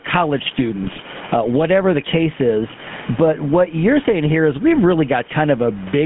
college students, uh, whatever the case is. But what you're saying here is we've really got kind of a bigger,